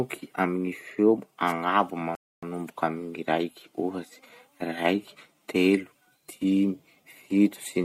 agnoky amy gny feo agnabo manomboky amy gny raiky. Ohatsy: raiky, telo, dimy, fito, sy